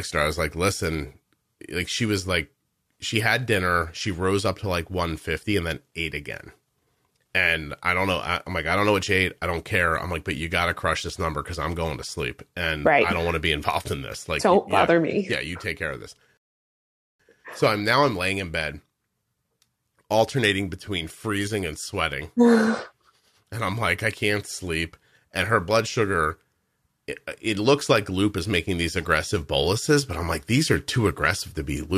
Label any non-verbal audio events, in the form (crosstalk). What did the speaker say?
her. I was like, "Listen, like she was like, she had dinner. She rose up to like 150 and then ate again." and I don't know. I, am like, I don't know what she ate. I don't care. I'm like, but you got to crush this number because I'm going to sleep and right. I don't want to be involved in this. Like, don't bother me. Yeah, you take care of this. So I'm now I'm laying in bed, alternating between freezing and sweating, (sighs) and I'm like, I can't sleep. And her blood sugar it, it looks like Loop is making these aggressive boluses, but I'm like, these are too aggressive to be